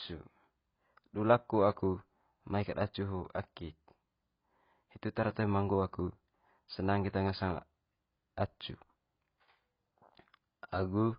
asu du lako aku mai ked acu ho akit, hitu tara toe ma nggo aku senang keta ngasang acu. agu